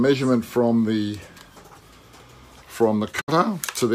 measurement from the from the cutter to the